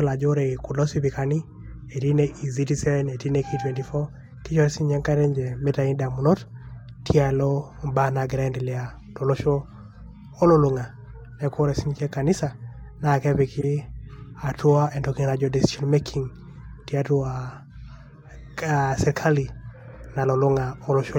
ajo ore kulo sipikinani etii le citizen etii le k24 etii siinche enkata enche mitau indamunot tialo mbaa nagira aendelea tolosho olulunga .niaku ore sinche kanisa naa kepiki entoki naji decision making tiatua kaa sirkali nalulunga olosho